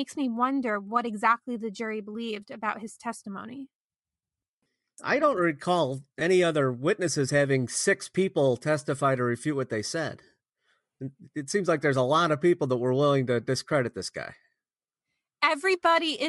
makes me wonder what exactly the jury believed about his testimony. I don't recall any other witnesses having six people testify to refute what they said. It seems like there's a lot of people that were willing to discredit this guy. Everybody in